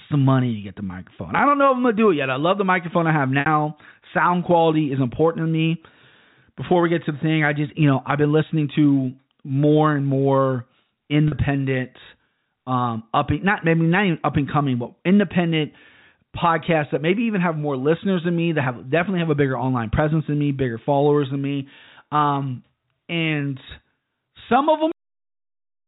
some money to get the microphone. I don't know if I'm gonna do it yet. I love the microphone I have now. Sound quality is important to me. Before we get to the thing, I just, you know, I've been listening to more and more independent, um, up and not maybe not even up and coming, but independent podcasts that maybe even have more listeners than me, that have definitely have a bigger online presence than me, bigger followers than me. Um, and some of them